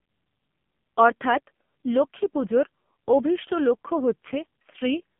অর্থাত্, লক্ষ্মীপুজোর অভীষ্ট লক্ষ্য হচ্ছে শ্রী,